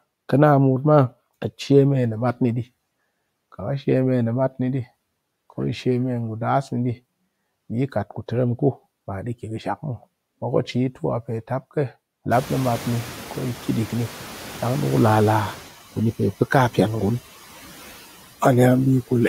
ka naa a muut maa she me nimat dɨ ko ka kat she me nimat ni di ko yi she me ngu das ni dɨ ɓe ka kat ku teghem ba di kiya ɗɨ kɨshak muw, mop kɨ ci tu a kat ku kat aak ko ku lala ɓe dɨ pee kapan ngun ani mbi ku